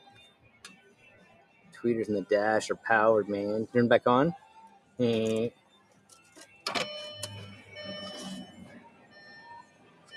Tweeters in the dash are powered, man. Turn back on.